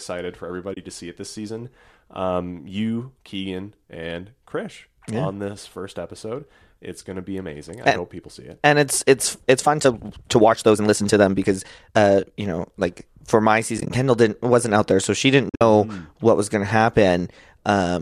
excited for everybody to see it this season um, you, Keegan, and Krish yeah. on this first episode. It's going to be amazing. I and, hope people see it. And it's it's it's fun to to watch those and listen to them because uh, you know, like for my season, Kendall didn't wasn't out there, so she didn't know mm. what was going to happen. Um,